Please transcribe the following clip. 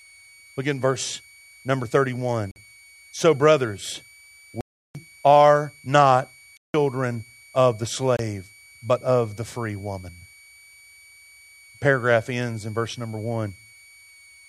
Look in verse number 31. So, brothers, we are not children of the slave, but of the free woman. paragraph ends in verse number one.